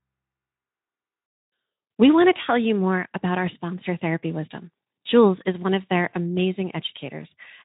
We want to tell you more about our sponsor, Therapy Wisdom. Jules is one of their amazing educators,